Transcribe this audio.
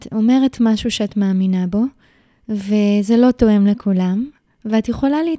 אומרת משהו שאת מאמינה בו, וזה לא תואם לכולם, ואת יכולה